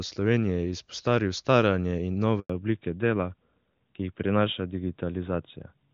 v Sloveniji je izpostavil staranje in nove oblike dela, ki jih prinaša digitalizacija.